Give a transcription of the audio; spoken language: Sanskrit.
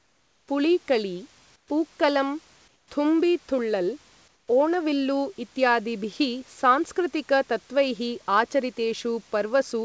पुळिकळी, पूक्कलम्, थुम्बी थुळ्ळल्, ओणविल्लु इत्यादिभिः सांस्कृतिक तत्त्वैः आचरितेषु पर्वसु